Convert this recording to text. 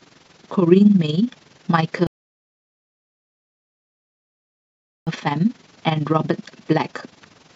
Corrinne May Michael Fam and Robert Black